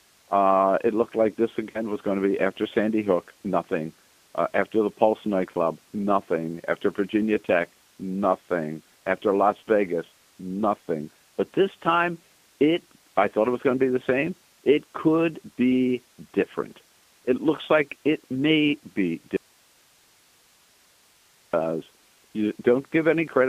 Uh, it looked like this again was going to be after Sandy Hook, nothing. Uh, after the Pulse nightclub, nothing. After Virginia Tech, nothing. After Las Vegas, nothing. But this time, it I thought it was going to be the same. It could be different. It looks like it may be because you don't give any credit